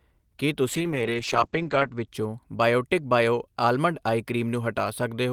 ਕੀ ਤੁਸੀਂ ਮੇਰੇ shopping cart ਵਿੱਚੋਂ Biotique bio almond eye cream ਨੂੰ ਹਟਾ ਸਕਦੇ